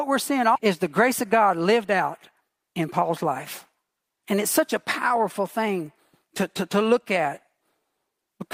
we're seeing all is the grace of God lived out in Paul's life. And it's such a powerful thing to, to, to look at because